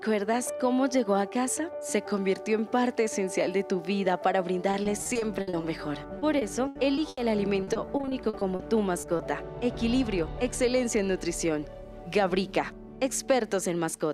¿Recuerdas cómo llegó a casa? Se convirtió en parte esencial de tu vida para brindarle siempre lo mejor. Por eso, elige el alimento único como tu mascota. Equilibrio, excelencia en nutrición. Gabrica, expertos en mascotas.